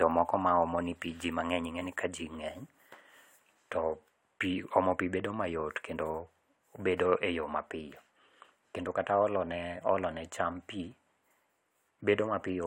jomoko ma omo ni pi. Ji ma ng'eny ing'eni ka ji ng'eny to pi omo pi bedo mayot kendo bedo e yo mapiyo. Kendo kata olo ne cham pi bedo mapiyo